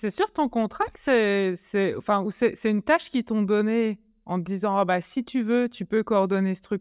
c'est sûr, ton contrat, c'est, c'est, une tâche qu'ils t'ont donnée en te disant ah, bah, si tu veux, tu peux coordonner ce